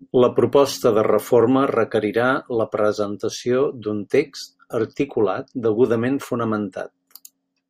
La proposta de reforma requerirà la presentació d'un text articulat degudament fonamentat.